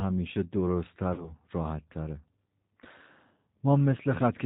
همیشه درستتر تره. ما مثل خط